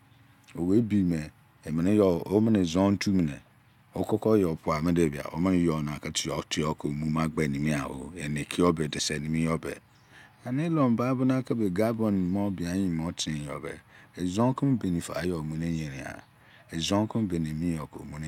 owebime omene ezon otu mene okoko youpua mudebia younake tuo tuo ko mumagbe emigha o enekiyor be edisenimi yobe ani ecomunake be gabon mini mo biaeyimi nimor hinyobe, ezonkeme benipayo eyeringha, ezon keme beni emiyo ke